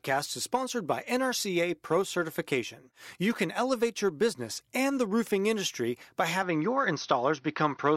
podcast is sponsored by NRCA Pro Certification. You can elevate your business and the roofing industry by having your installers become pro